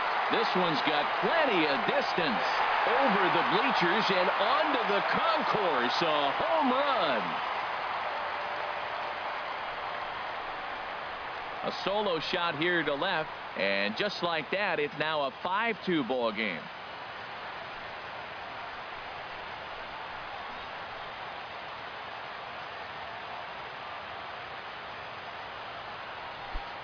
This one's got plenty of distance. Over the bleachers and onto the concourse. A home run. A solo shot here to left, and just like that, it's now a 5-2 ball game.